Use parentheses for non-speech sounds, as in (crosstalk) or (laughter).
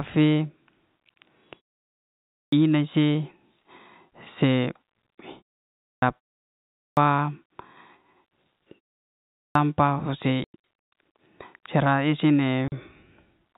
tafe ina se se serap tampa. (hesitation) tampa hose sera ese ne,